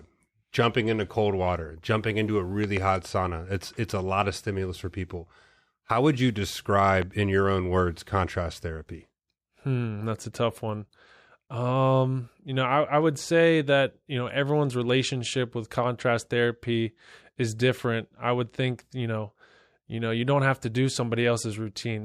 jumping into cold water, jumping into a really hot sauna. It's it's a lot of stimulus for people. How would you describe in your own words contrast therapy? Hmm, that's a tough one. Um, you know, I, I would say that, you know, everyone's relationship with contrast therapy is different. I would think, you know, you know, you don't have to do somebody else's routine.